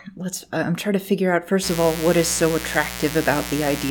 let's uh, I'm trying to figure out first of all what is so attractive about the idea